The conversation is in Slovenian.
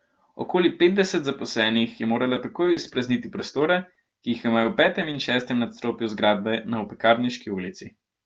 Okoli petdeset zaposlenih je moralo takoj izprazniti prostore, ki jih imajo v petem in šestem nadstropju zgradbe na Opekarniški ulici.